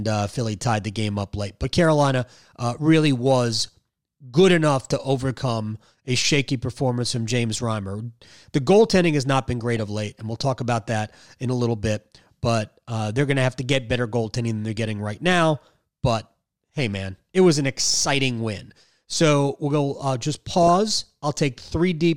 uh, Philly tied the game up late. But Carolina uh, really was good enough to overcome a shaky performance from James Reimer. The goaltending has not been great of late, and we'll talk about that in a little bit. But uh, they're going to have to get better goaltending than they're getting right now. But hey, man, it was an exciting win. So we'll go uh, just pause. I'll take three deep